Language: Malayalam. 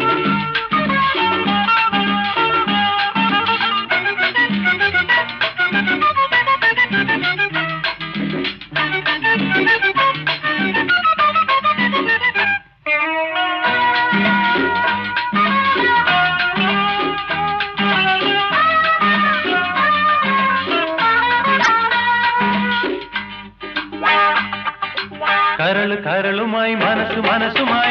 കരള് കരളുമായി മനസ്സു മനസ്സുമായി